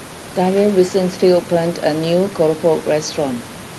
Dalia recently opened a new Keropok restaurant